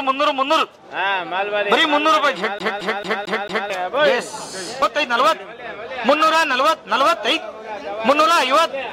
ಮುನ್ನೂರು ಮುನ್ನೂರು ಮುನ್ನೂರು ರೂಪಾಯಿ ಇಪ್ಪತ್ತೈದು ನಲವತ್ತು ಮುನ್ನೂರ ನಲವತ್ತು ನಲವತ್ತೈದು ಮುನ್ನೂರ ಐವತ್ತು